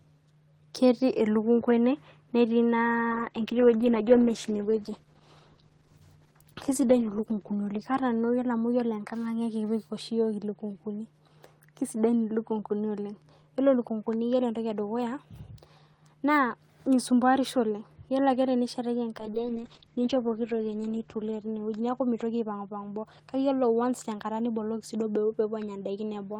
Ketii elukunga netii enkiti toki naijio mesh ine naa kanyor nanu elukunguni oleng ore amu ore nkang naa ekipik oshi iyiok elukunguni naa kisidain elukunguni amu ore entoki edukuya naa misumpuarisho oleng ore pee neshetaki enkaji enye ninjo endaa nitulia tinewueji neeku mitoki aipang boo kake ore once niboloki boo pee epuo Anya edaiki eboo